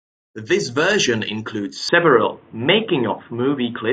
This version includes several "Making of" movie clips